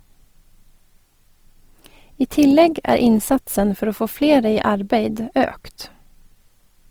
I tillegg er innsatsen for å få flere i arbeid økt.